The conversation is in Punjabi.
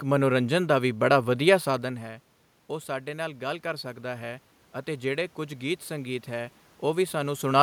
ਮੰਨੋਰੰਜਨ ਦਾ ਵੀ ਬੜਾ ਵਧੀਆ ਸਾਧਨ ਹੈ ਉਹ ਸਾਡੇ ਨਾਲ਼ ਗੱਲ ਕਰ ਸਕਦਾ ਹੈ ਅਤੇ ਜਿਹੜੇ ਕੁਛ ਗੀਤ ਸੰਗੀਤ ਹੈ ਉਹ ਵੀ ਸਾਨੂੰ ਸੁਣਾ